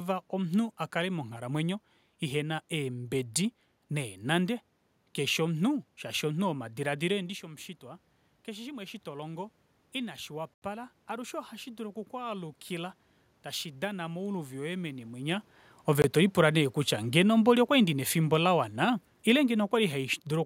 omunhu akale monghalamwenyo ihena eembedi neenande, keshe omunhu shaashi omunhu womadilaadilo yeendishi omushitwa keshe shimwe eshi tolongo ina shiwapala alushe ohashi dulu oku kwaalukila tashidana mouluvi woye meni munya ove tolipula nee kutya ngeno mboli okwali ndina efimbo lawana ile ngeno okwali